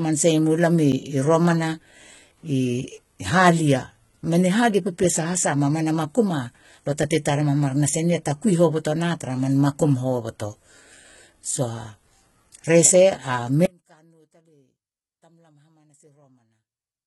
hamase ri halia i romana meni halia pepesa has. a mamana makum lue tate tarema nas e ni. te takui hobotona tara man makum hoboto. A rese a main kannou tamlam hamasi romana.